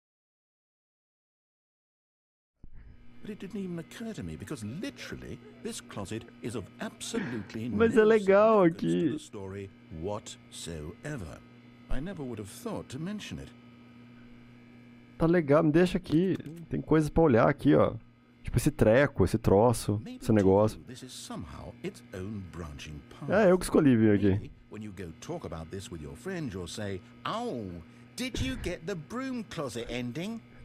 least you would have had a reason for exploring it to find out. But it didn't even occur to me because literally this closet is of absolutely no Mas é legal aqui. story whatsoever. I never would have thought to mention it. Tá legal, me deixa aqui. Tem coisas para olhar aqui, ó. Tipo esse treco, esse troço, esse negócio. É, eu que escolhi vir aqui. When you go talk about this with your you'll say, "Oh, did you get the broom closet ending?"